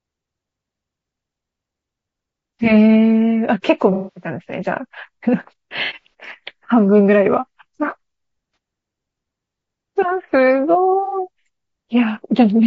へえ、あ、結構たんですね、じゃあ。半分ぐらいは。あ、あすごい。いや、じゃあ、め